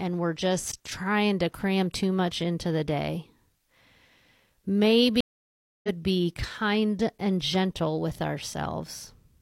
and we're just trying to cram too much into the day maybe could be kind and gentle with ourselves.